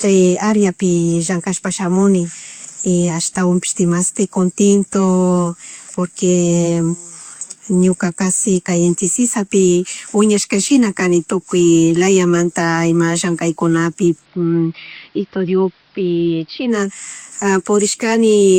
chay areapi llankcashpa shamuni y ashtawanpish demashtik contento porque ñukaka kashi kay inti sisapi wiñashka shina kani tukuy layamanta ima llankaykunapi, estudiopi china a pudishkani